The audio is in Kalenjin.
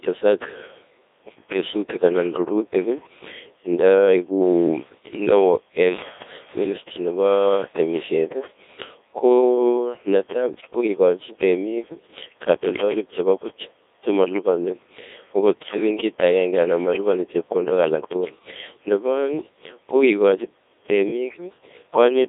asikotesak kesutik anan rurutik ndoikuu neoo en ministry neboo temishet i, konetaa kokikochi temiik katoldolik chebobuch chemoliboni okot siling'it akeng'e anan moliboni chepkondok alak tukul, neboo oeng i kokikochi temiik